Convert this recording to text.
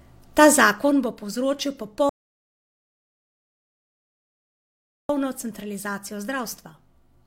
Ta zakon bo povzročil popolno centralizacijo zdravstva.